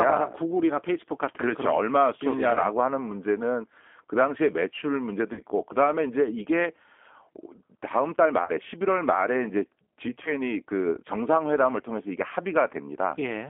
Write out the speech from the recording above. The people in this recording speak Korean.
말한 구글이나 페이스북 같은 그렇죠. 얼마 할 수 있냐라고 하는 문제는 그 당시에 매출 문제도 있고 그 다음에 이제 이게 다음 달 말에 11월 말에 이제 G20 그 정상회담을 통해서 이게 합의가 됩니다. 예.